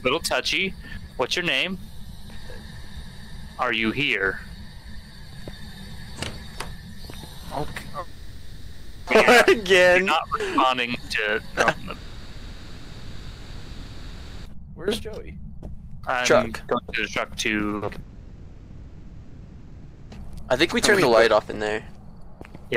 Little touchy. What's your name? Are you here? Okay, but you're, again. you're not responding to. No, let Where's Joey? I'm truck. going to the truck to look at I think we turned the light off in there.